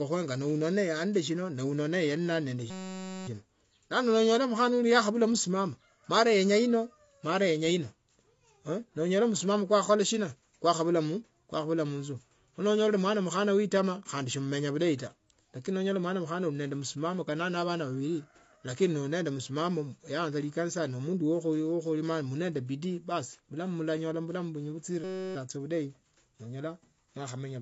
shikhwitsa khumenya ninaye vulayi tawe. Kho, nokhava mwana mukhana nomba nokhava wokhuteshia. oenganga mundu ulinende heshima, mundu wachama likanisa, ne mundu wa ingo wavo wenye wenye khuteshe nomba wenya wuwenya khuteshela, ino na vandu vali nende luyali vaasi ondi witsakhunyola ni mumenyanga vulayi na maisha kenyu kolukhasi ketsa khuva amalayi, lakini nokhava vene vakhana vene valinetsitamaa vano hoo kidogo nenya khutsiayi nenyakhutsiayi nenya mbu lano kata sheteshi onyala khunyolambu mukhana somenya